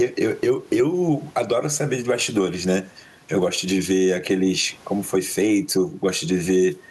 eu, eu, eu, eu adoro saber de bastidores, né? Eu gosto de ver aqueles como foi feito, gosto de ver